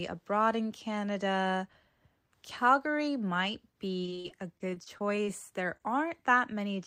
abroad in Canada, Calgary might be a good choice. There aren't that many